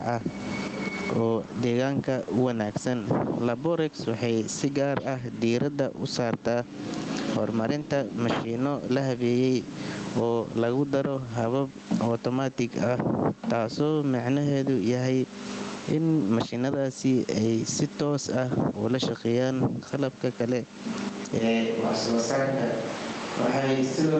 ah oo deegaanka u wanaagsan. Laborex waxay si gaar ah diiradda u saartaa horumarinta mashiinno la habeeyey oo lagu daro habab otomaatig ah, taasoo macnaheedu yahay in mashiinnadaasi ay si toos ah ula shaqeeyaan qalabka kale ee wax soo saarka. Waxay sidoo kale